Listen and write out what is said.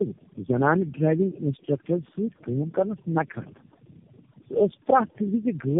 زنانہٕ ڈرایونٛگ انسٹرکٹرس سۭتہِ کٲم کرنس نكہت ۔ سۄ ٲس پرٛیتھ وزغٲر